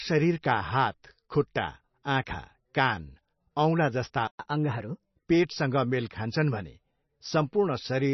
शरीरका हात, खुट्टा, आँखा, कान, औँला जस्ता अङ्गहरू पेटसँग मेल खान्छन् भने सम्पूर्ण शरीर